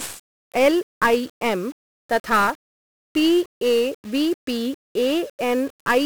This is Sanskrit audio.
तथा पी.ए.वी.पी.ए.एन्.ऐ.सी.